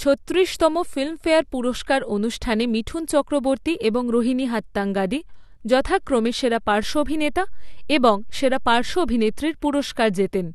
ছত্রিরিশতম Filmfare পুরস্কার অনুষ্ঠানে মিঠুন চক্রবর্তী এবং রোহিনী হাত্তাঙ্গাদি যথাক্রমে সেরা পার্শ্ব অভিনেতা এবং সেরা পার্শ্ব অভিনেত্রীর পুরস্কার জেতেন।